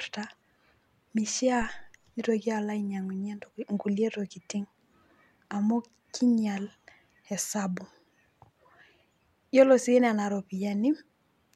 mishaa nitoki alo ainyiangunyie nkulie tokitin amu kinyial esabu. Yiolo sii nena ropiyiani